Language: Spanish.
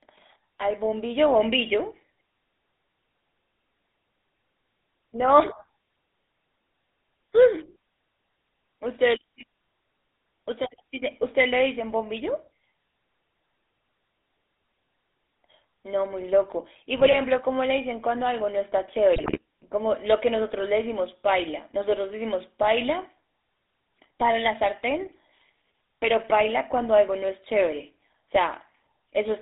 Al bombillo, bombillo. No, usted, usted dice, ¿usted le dicen bombillo? No, muy loco. Y por ejemplo, ¿cómo le dicen cuando algo no está chévere? Como lo que nosotros le decimos paila. Nosotros decimos paila Para la sartén, pero paila cuando algo no es chévere. O sea, eso